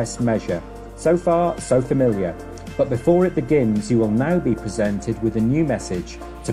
press measure. So far, so familiar. But before it begins, you will now be presented with a new message to